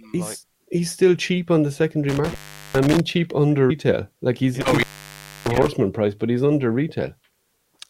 he's, he's still cheap on the secondary cheap under retail. Like he's, horseman price, but he's under retail.